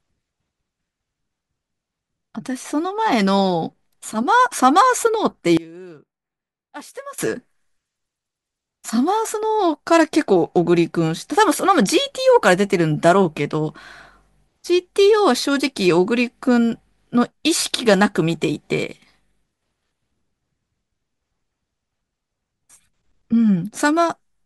私その前の、サマー、サマースノーっていう、あ、知ってますサマースノーから結構小栗くん知った。多分そのまま GTO から出てるんだろうけど、GTO は正直小栗くんの意識がなく見ていて、うん、サマ、